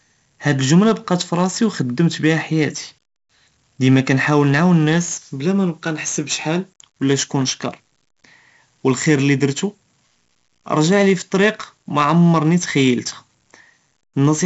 האד אלג׳ומלה בקאת פי ראסי וכתמת בי הא חיאתי דימה כנעאוין אלנאס בלא מא נבקא נחסב שחאל ולא שכון שכר, ואלח׳יר לי דרתו רזעלִי פטריק מא עמרני תח׳יילתו, אלנצע׳ה